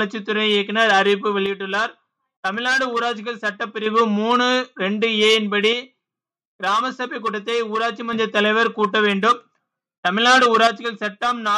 வளர்ச்சித்துறை இயக்குனர் அறிவிப்பு வெளியிட்டுள்ளார் தமிழ்நாடு ஊராட்சிகள் சட்டப்பிரிவு மூணு ரெண்டு ஏ கிராம சபை கூட்டத்தை ஊராட்சி மன்ற தலைவர் கூட்ட வேண்டும் தமிழ்நாடு ஊராட்சிகள் சட்டம்